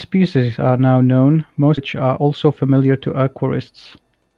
species are now known, most which are also familiar to aquarists.